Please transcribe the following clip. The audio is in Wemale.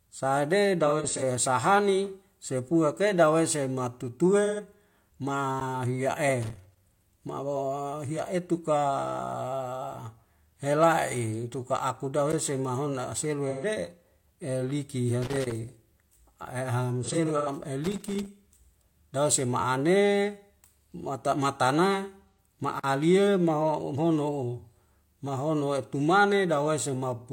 saede dawese sahani sepuak ke dawese matutue mahiya'e ma'uwawa hiya' etuk a hera'i tuka aku dawese mahona aselu de' e liki hanea i a e hang selu lua'am liki dawse ma'ane mata matana ma'alie maro umhono'o mahono e maktumane dawei semapue